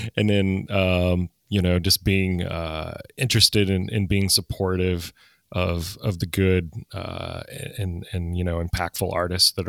and then um you know, just being uh, interested in, in being supportive of of the good uh, and and you know impactful artists that